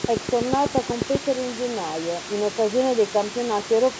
è tornata a competere in gennaio, in occasione dei campionati europei